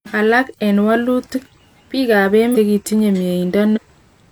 "Alak eng wolutik, bik kab emet chekitinye mieindo